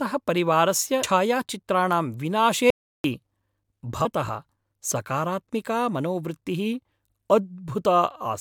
परिवारस्य च्छायाचित्राणां विनाशे भवतः सकारात्मिका मनोवृत्तिः अद्भुता आसीत्।